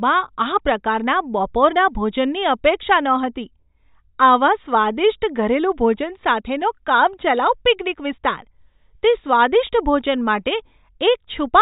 આ પ્રકારના બપોરના ભોજનની અપેક્ષા નહોતી આવા સ્વાદિષ્ટ ઘરેલું ભોજન સાથેનો કામચલાઉ પિકનિક વિસ્તાર! તે સ્વાદિષ્ટ ભોજન માટે એક